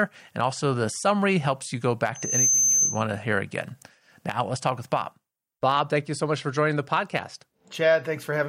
and also the summary helps you go back to anything you want to hear again. Now, let's talk with Bob. Bob, thank you so much for joining the podcast. Chad, thanks for having